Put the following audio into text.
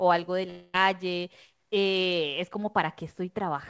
o algo de la calle, eh, es como para qué estoy trabajando,